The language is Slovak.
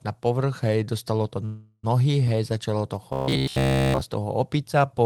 na povrch, hej, dostalo to nohy, hej, začalo to chodiť, hej, bola z toho opica, po